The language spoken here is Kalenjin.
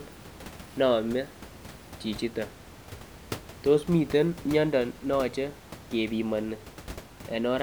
ne ome chichiton tos miten miondo neyoche kepimoni en